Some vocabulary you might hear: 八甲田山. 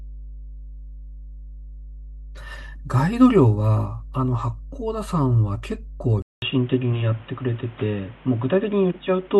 ガイド料は、あの、八甲田山は結構良心的にやってくれてて、もう具体的に言っちゃう